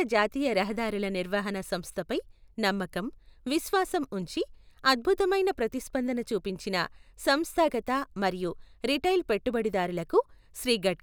జాతీయ రహదారుల నిర్వహణ సంస్థపై నమ్మకం, విశ్వాసం ఉంచి అద్భుతమైన ప్రతిస్పందన చూపించిన సంస్థాగత మరియు రిటైల్ పెట్టుబడిదారులకు శ్రీ